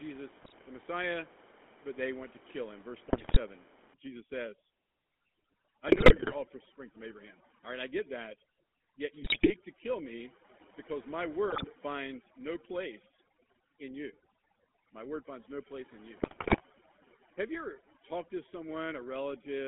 Jesus, the Messiah, but they want to kill him. Verse 37, Jesus says, I know you're all spring from Abraham. All right, I get that. Yet you seek to kill me because my word finds no place in you. My word finds no place in you. Have you ever talked to someone, a relative,